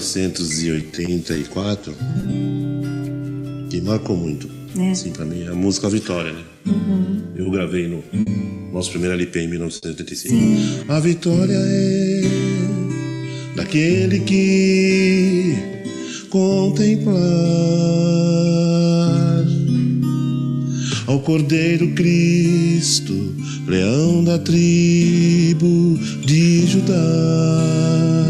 1984. que marcou muito. É. sim Assim, para mim, é a música Vitória, né? Uhum. Eu gravei no nosso primeiro LP em 1985. A vitória é daquele que contemplar ao Cordeiro Cristo, leão da tribo de Judá.